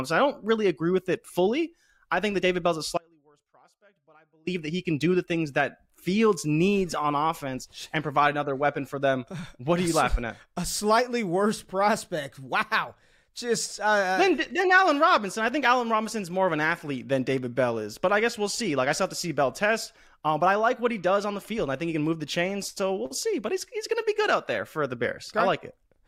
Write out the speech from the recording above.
I don't really agree with it fully, I think that David Bell's a slightly believe that he can do the things that Fields needs on offense and provide another weapon for them. What are you laughing at? A slightly worse prospect. Wow. Just uh, uh, then, then Allen Robinson. I think Allen Robinson's more of an athlete than David Bell is, but I guess we'll see. Like I still have to see Bell test, um, but I like what he does on the field. I think he can move the chains, so we'll see. But he's he's going to be good out there for the Bears. Okay. I like it.